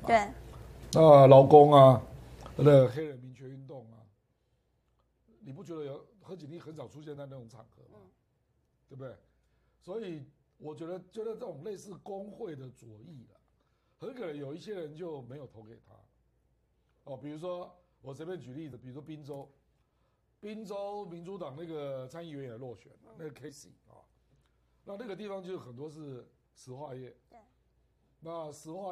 对。啊，劳工啊，那黑人民权运动啊，你不觉得有何锦丽很少出现在那种场合吗？对不对？所以我觉得，觉得这种类似工会的左翼了，很可能有一些人就没有投给他。哦，比如说我随便举例子，比如说滨州，滨州民主党那个参议员也落选了，那 K C 啊，那那个地方就是很多是石化业，对，那石化